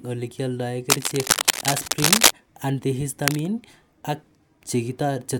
ole kialdai kerchek, asprin, antihistamines ak che